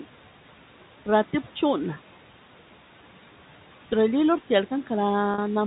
rate bchooṉaꞌ trelilo rtiarl kankala tian